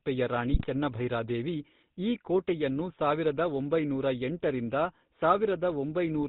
ರಾಣಿ ಚೆನ್ನಭೈರಾದೇವಿ, ಈ ಕೋಟೆಯನ್ನು ಸಾವಿರದ ಒಂಬೈನೂರ ಎಂಟರಿಂದ ಸಾವಿರದ ಒಂಬೈನೂರ